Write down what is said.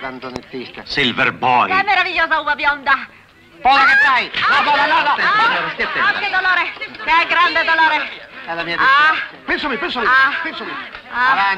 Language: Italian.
cantonettista. Silver Boy. Che meravigliosa uva bionda. Pola, che fai? Ah, no, Pola, no, no. Ah, ah, ah, che dolore. Che grande dolore. È la mia distanza. Ah. Pensami, pensami, ah. pensami. Ah. Avanti,